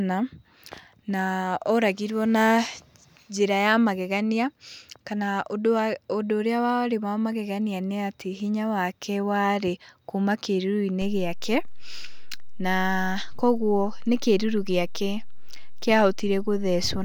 na oragirwo na njĩra ya magegania kana ũndũ ũrĩa warĩ wa magegania nĩ atĩ hinya wake warĩ kuma kĩruru-inĩ gĩake, na kogwo nĩ kĩruru gĩake kĩahotire gũthecwo